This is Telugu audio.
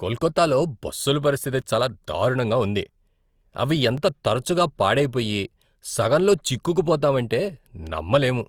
కోల్కతాలో బస్సుల పరిస్థితి చాలా దారుణంగా ఉంది! అవి ఎంత తరచుగా పాడైపోయి, సగంలో చిక్కుకుపోతామంటే నమ్మలేము.